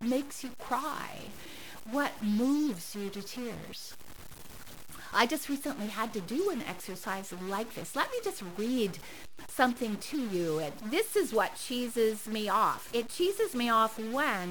makes you cry, what moves you to tears. I just recently had to do an exercise like this. Let me just read something to you. this is what cheeses me off. It cheeses me off when